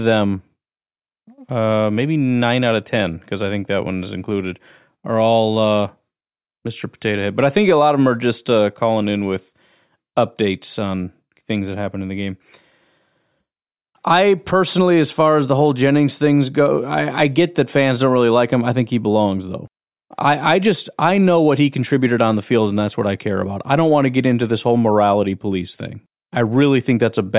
them, uh, maybe nine out of ten, because I think that one is included, are all uh, Mr. Potato Head. But I think a lot of them are just uh, calling in with updates on things that happened in the game. I personally, as far as the whole Jennings things go, I, I get that fans don't really like him. I think he belongs though. I, I just I know what he contributed on the field, and that's what I care about. I don't want to get into this whole morality police thing. I really think that's a